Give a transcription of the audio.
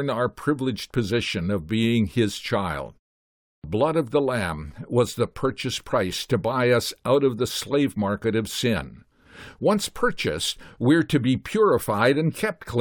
our privileged position of being His child. blood of the Lamb was the purchase price to buy us out of the slave market of sin. Once purchased, we're to be purified and kept